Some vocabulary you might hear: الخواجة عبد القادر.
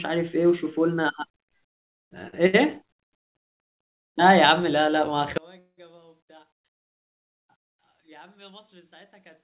عارف ايه وشوفوا لنا ايه لا يا عم لا لا مع خواجة بقى وبتاع يا عم مصر ساعتها كانت كانت